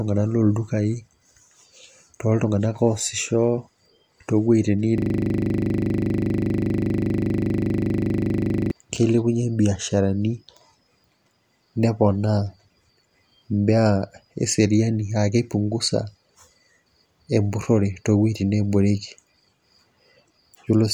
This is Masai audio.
tooltunganak looldukai, tooltunganak loosisho. too wuejitin neidinga. ikilepunye biasharani. neponaa eseriani aa kipunguza empurore too wuejitin neesishoreki. iyiolo